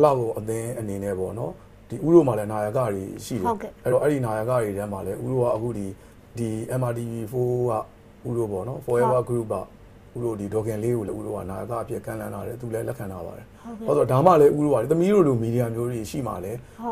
လောက်ကိုအသင်းအနေနဲ့ပေါ့နော်ဒီဥတို့မှာလည်းနာယကတွေရှိတယ်အဲ့ော့အဲ့ဒီနာယကတွေတန်းမှာလည်းဥတို့ကအခုဒီဒီ MRTV4 ကဥတို့ပေါ့နော် Forever Group ကဥရောဒီဒေါ်ခင်လေးကို်းဥရောကနာကအဖြစ်ကန့်လန့်လာတယ်သူလည်းလက်ခံလာပါတယ်။ဟုတ်ဆိုဒါမှလည်းဥရောကသမီးတို့လိုမီဒီယာမျိုးတွေရှိမှလည်းဥရေ